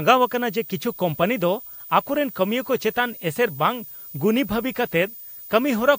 ᱨᱟᱸᱜᱟᱣ ᱟᱠᱟᱱᱟ ᱡᱮ ᱠᱤᱪᱷᱩ ᱠᱳᱢᱯᱟᱱᱤ ᱫᱚ ᱟᱠᱚᱨᱮᱱ ᱠᱟᱹᱢᱤᱭᱟᱹ ᱠᱚ ᱪᱮᱛᱟᱱ ᱮᱥᱮᱨ ᱵᱟᱝ ᱜᱩᱱᱤᱵᱷᱟᱵᱤ ᱠᱟᱛᱮᱫ ᱠᱟᱹᱢᱤᱦᱚᱨᱟ